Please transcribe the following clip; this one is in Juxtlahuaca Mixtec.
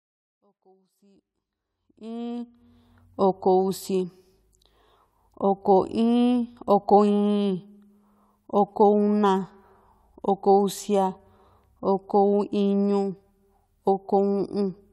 oko usi in, oko usi, oko in, oko íín, oko una, oko usia, oko iñu, oko u´un,